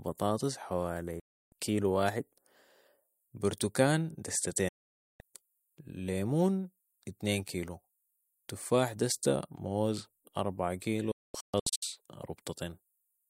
البطاطس حوالي كيلو واحد، برتكان دستتين، لمون اتنين كيلو، تفاح دستة، موز اربعة كيلو، خس ربطتين.